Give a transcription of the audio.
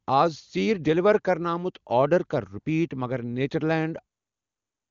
اَز ژیٖرؠ ڈیلیور کرنہٕ آمُت آرڈر کر رِپیٖٹ مگر نیچرلینٛڈ آرگینِکس